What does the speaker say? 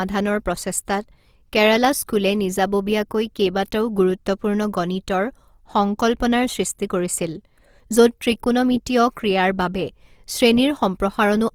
সমাধানৰ প্ৰচেষ্টাত, কেৰালা স্কুলে নিজাববীয়াকৈ কেইবাটাও গুৰুত্বপূৰ্ণ গণিতৰ সংকল্পনাৰ সৃষ্টি কৰিছিল, য'ত ত্ৰিকোণমিতীয় ক্ৰিয়াৰ বাবে শ্ৰেণীৰ সম্প্ৰসাৰণো